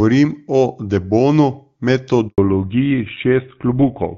Govorim o De Bono metodologiji Šest klobukov.